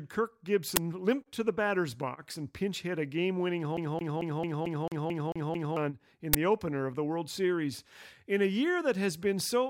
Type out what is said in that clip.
Kirk Gibson limped to the batter's box and pinch hit a game winning home run in the opener of the World Series. In a year that has been so